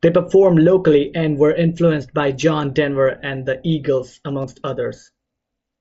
They performed locally and were influenced by John Denver and The Eagles, amongst others.